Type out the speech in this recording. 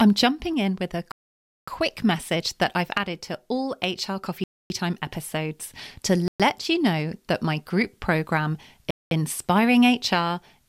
I'm jumping in with a quick message that I've added to all HR Coffee Time episodes to let you know that my group program, Inspiring HR,